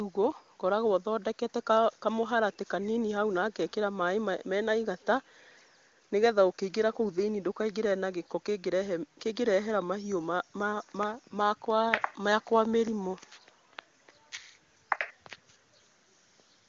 kiũgũ ngoragwo thodekete kamũharatĩ kanini hau nangekĩra maaĩ mena igata, nĩgetha ũkĩigĩra kũu thĩiniĩ ndũkaigĩre na gĩko kĩngĩrehe kĩngĩrehera mahiũ makwa makwa mĩrimũ.